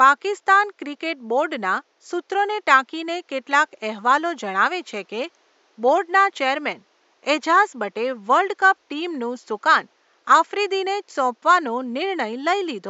Pakistan cricket બોર્ડના, સૂત્રોને ટાંકીને, કેટલાક અહેવાલો જણાવે છે કે, બોર્ડના ચેરમેન, એજાઝ બટે, વર્લ્ડ કપ ટીમનું, સુકાન, આફ્રિદીને જ સોંપવાનો, નિર્ણય લઇ લીધો